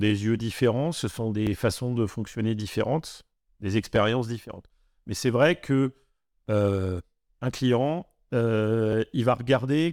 des yeux différents, ce sont des façons de fonctionner différentes, des expériences différentes. Mais c'est vrai que un client, il va regarder